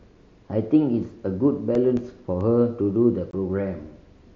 I think it's a good balance for her to do the programme